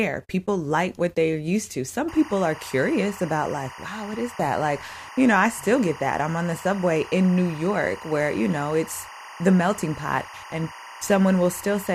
hair, people like what they're used to. Some people are curious about, like, wow, what is that? Like, you know, I still get that. I'm on the subway in New York where, you know, it's the melting pot, and someone will still say,